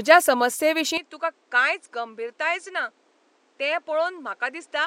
म्हज्या समस्येविशीं तुकां कांयच गंभीरतायच ना, तें पळोवन म्हाका दिसता